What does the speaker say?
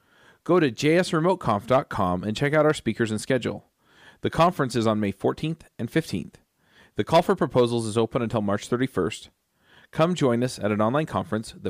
Go to jsremoteconf.com and check out our speakers and schedule. The conference is on May 14th and 15th. The call for proposals is open until March 31st. Come join us at an online conference that